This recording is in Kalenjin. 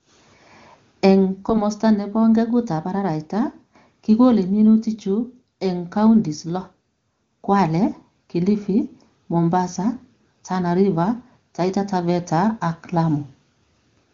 eng' komosta nebo ngeguutap araraita, kigolei minutik chu eng' kaundis lo: Kwale, Kilifi, Mombasa, Tana River, Taita Taveta ak Lamu.